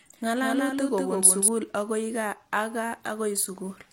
Ng'alalutik kopun sukul akoi kaa ak kaa akoi sukul.